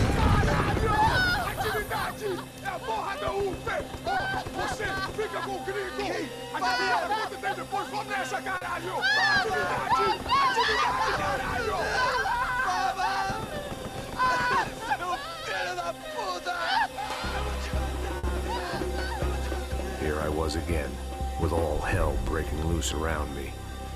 verdade é a porra da UP! Oh, você fica com o gringo! A depois, vou nessa, caralho! Atividade! Atividade, caralho! Toma! seu filho da puta! Here I was again, with all hell breaking loose around me,